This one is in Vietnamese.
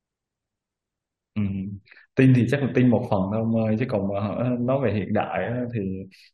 Ừ. Tin thì chắc là tin một phần thôi ông ơi chứ còn mà hả, nói về hiện đại á, thì